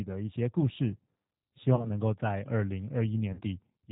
的一些故事，希望能够在二零二一年底也